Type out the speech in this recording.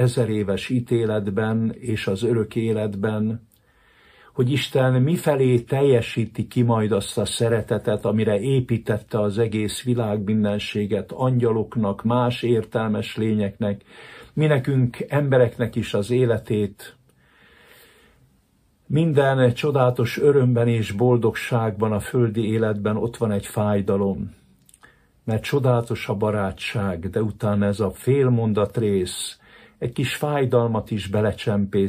ezer éves ítéletben és az örök életben, hogy Isten mifelé teljesíti ki majd azt a szeretetet, amire építette az egész világ mindenséget, angyaloknak, más értelmes lényeknek, mi nekünk embereknek is az életét, minden csodálatos örömben és boldogságban a földi életben ott van egy fájdalom, mert csodálatos a barátság, de utána ez a félmondat rész, egy kis fájdalmat is belecsempész